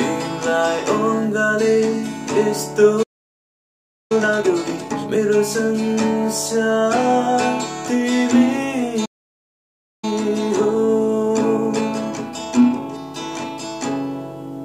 यस्तो लाग्यो कि मेरो संसार तिमी हो